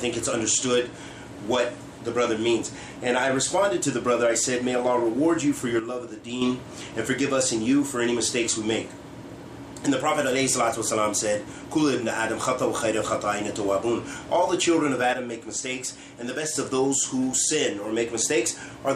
think it's understood what the brother means. And I responded to the brother, I said, May Allah reward you for your love of the deen and forgive us and you for any mistakes we make. And the Prophet ﷺ said, ibn Adam All the children of Adam make mistakes, and the best of those who sin or make mistakes are